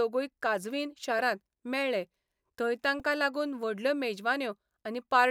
दोगूय काझवीन शारांत मेळ्ळे, थंय तांकां लागून व्हडल्यो मेजवान्यो आनी पार्ट्यो